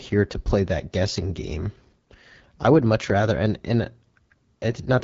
here to play that guessing game. I would much rather and and it's not